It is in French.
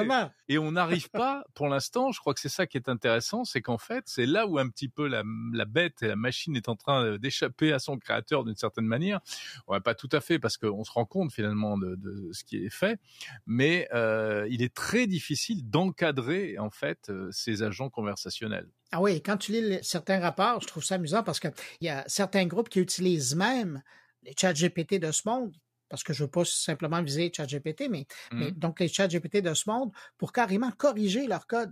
Et on n'arrive pas, pour l'instant, je crois que c'est ça qui est intéressant, c'est qu'en fait, c'est là où un petit peu la, bête et la machine est en train d'échapper à son créateur d'une certaine manière. Ouais, pas tout à fait parce qu'on se rend compte finalement de ce qui est fait mais euh, il est très difficile d'encadrer en fait euh, ces agents conversationnels. Ah oui, quand tu lis certains rapports, je trouve ça amusant parce qu'il y a certains groupes qui utilisent même les chats GPT de ce monde parce que je veux pas simplement viser ChatGPT, mais, mmh. mais donc les GPT de ce monde pour carrément corriger leur code.